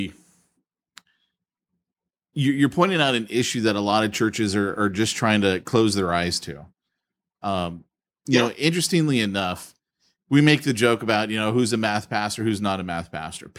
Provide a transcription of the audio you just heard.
you're pointing out an issue that a lot of churches are, are just trying to close their eyes to. Um, you yeah. know, interestingly enough, we make the joke about you know who's a math pastor, who's not a math pastor.